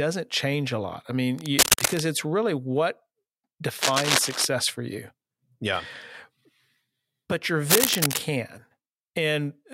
doesn't change a lot i mean you, because it's really what defines success for you yeah but your vision can and